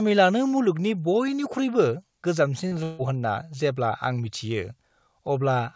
तामिलआनो मुलुगनि बयनिख्रुइबो गोजामसिन होन्ना जेब्ला आं‌ मिथियो अब्ला